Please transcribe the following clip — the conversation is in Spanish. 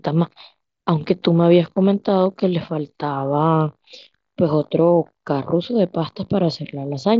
más. Aunque tú me habías comentado que le faltaba pues otro carruzo de pastas para hacer la lasaña.